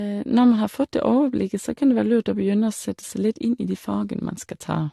Når man har fått det overblikket, så kan det være lurt å begynne å sette seg litt inn i de fagene man skal ta.